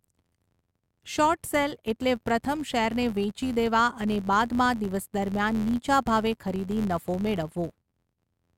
Short sell એટલે પ્રથમ શેરને વેચી દેવા અને બાદમાં દિવસ દરમિયાન નીચા ભાવે ખરીદી નફો મેળવવો.